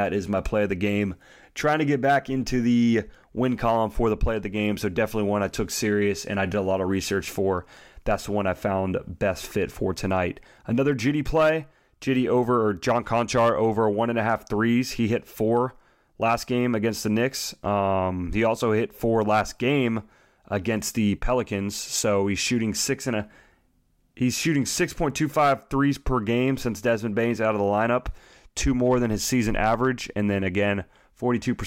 that is my play of the game. Trying to get back into the win column for the play of the game, so definitely one I took serious and I did a lot of research for. That's the one I found best fit for tonight. Another Jitty play, Jitty over or John Konchar over one and a half threes. He hit four last game against the Knicks. Um, he also hit four last game against the Pelicans, so he's shooting six and a he's shooting 6.25 threes per game since Desmond Bane's out of the lineup, two more than his season average, and then again 42%